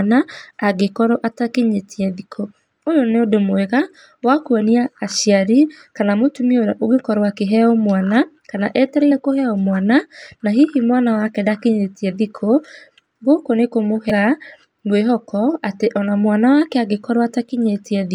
mwana angĩkorwo atakinyĩtie thikũ. Ũyũ nĩ ũndũ mwega wa kuonia aciari, kana mũtumia ũrĩa ũngĩkorwo akĩheo mwana, kana etereire kũheo mwana, na hihi mwana wake ndakinyĩtie thikũ, gũkũ nĩ kũmũheaga mwĩhoko atĩ ona mwana wake angĩkorwo atakinyĩtie